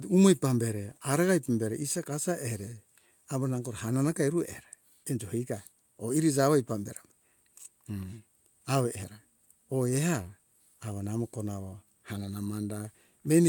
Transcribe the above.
umoi pambere arere pandere isakasa ehere awa nango hanana ka eru era enjo iga oi iri jawoi pambera hm awo era oi eha awo namo ko nawo hanana manda meni